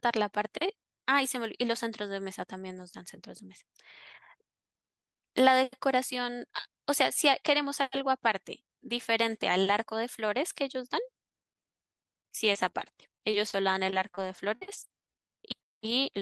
la parte, ah, y, se me olvi- y los centros de mesa también nos dan centros de mesa. La decoración, ah, o sea, si a- queremos algo aparte, diferente al arco de flores que ellos dan, Sí, esa parte. Ellos solo dan el arco de flores y, y